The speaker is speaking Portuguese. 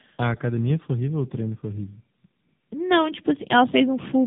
A academia foi horrível ou o treino foi horrível? Não, tipo assim, ela fez um full